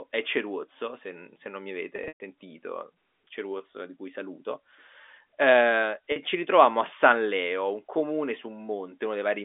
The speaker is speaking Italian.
è Ceruozzo, se, se non mi avete sentito, Ceruozzo di cui saluto. Eh, e ci ritrovammo a San Leo, un comune su un monte, uno dei vari